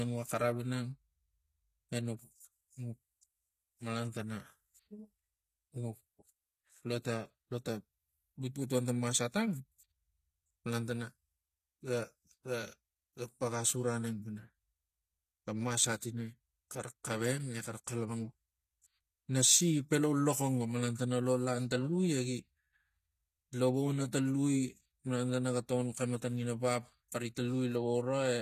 xisangauga xarau gi nang enuk malan tan nuk lota lota lota bitbitua lo ta masat ang malan tana ga- ga- ga- ga paga sura aneng pana ta masat ina xara xaveng exara xalapang nasi ga pelau loxongo malan tana lo lan tang liu egi lovung ina tang lui malan tana ga togon xematan ngina vap xari ta lui lo vau ra